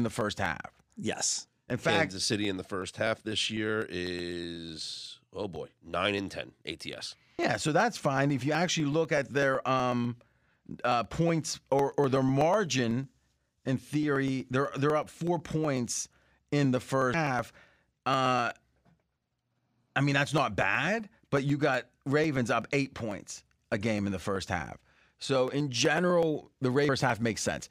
the first half. Yes. In fact, Kansas City in the first half this year is oh boy, nine and ten ATS. Yeah, so that's fine. If you actually look at their um, uh, points or, or their margin, in theory, they're they're up four points in the first half. Uh, I mean, that's not bad, but you got Ravens up eight points a game in the first half. So in general, the Ravens' first half makes sense.